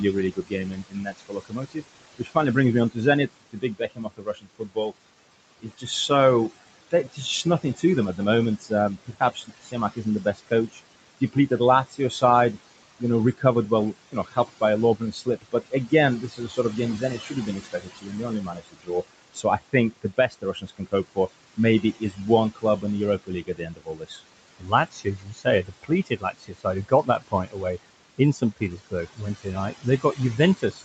really good game in, in Nets for Lokomotiv, which finally brings me on to Zenit, the big behemoth of Russian football. Is just so there's just nothing to them at the moment. Um, perhaps Semak isn't the best coach depleted Lazio side, you know, recovered well, you know, helped by a Lovren slip. But again, this is a sort of game Zenit should have been expected to, and they only managed to draw. So I think the best the Russians can hope for maybe is one club in the Europa League at the end of all this. Lazio, as you say, a depleted Lazio side who got that point away in St. Petersburg Wednesday night. They've got Juventus